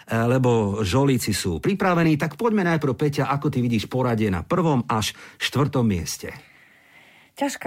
lebo žolíci sú pripravení. Tak poďme najprv, Peťa, ako ty vidíš poradie na prvom až štvrtom mieste? Ťažká